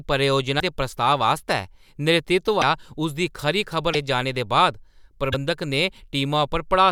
परियोजना दे प्रस्ताव आस्तै नेतृत्व उसदी खरी खबर जाने दे बाद प्रबंधक ने टीमा उप्पर भड़ास